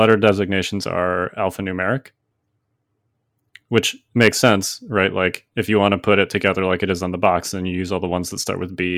letter designations are alphanumeric which makes sense, right? Like if you want to put it together like it is on the box, then you use all the ones that start with B